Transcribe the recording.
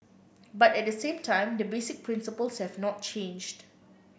but at the same time the basic principles have not changed